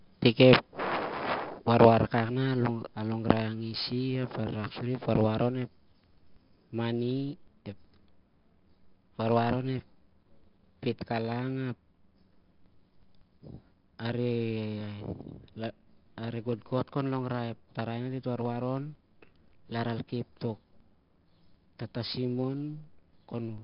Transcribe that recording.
ep warwar akak na longrai angis ep warwar on ep pitkalang ap areh gotgot khon longrai ep tarai nah- dit warwar on- lar- al khep tok tatasim on- khon